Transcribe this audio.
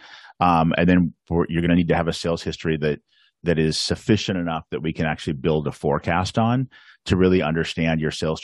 um, and then for, you're going to need to have a sales history that that is sufficient enough that we can actually build a forecast on to really understand your sales